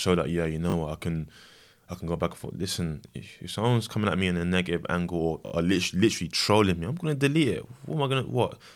show that yeah, you know what, I can, I can go back and forth. Listen, if, if someone's coming at me in a negative angle or, or literally, literally trolling me, I'm gonna delete it. What am I gonna what?